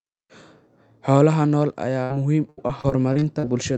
Xoolaha nool ayaa muhiim u ah horumarinta bulshada.